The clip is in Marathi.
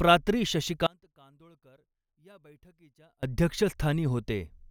प्रात्री शशिकांत कांदोळकर या बैठकीच्या अध्यक्षस्थानी होते.